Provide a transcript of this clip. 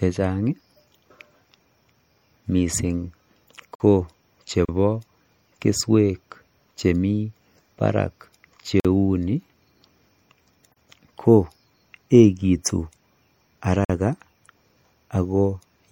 chechang iih mising ko chebo kesweek chemii barak cheuu ni, ko egitun haraka ago